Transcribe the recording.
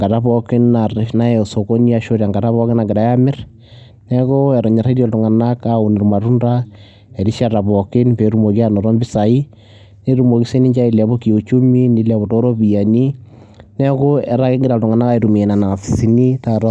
tenkata pookin naya osokoni ashu tenkata pookin nagirai aamir. Neeku etonyoraitie iltung'anak aun irmatunda erishata pookin peetumoki aanoto impisai, netumoki siinche ailepu kiuchumi, nilepu too ropiani. Neeku etaa kegira iltung'anak aitumia nena ofisini taata